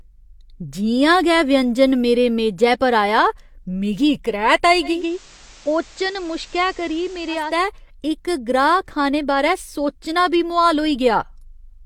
जि'यां गै व्यंजन मेरे मेजै पर आया, मिगी करैह्त आई गेई। ओचन मुश्कै करी मेरे आस्तै इक ग्राह् खाने बारै सोचना बी मुहाल होई गेआ ।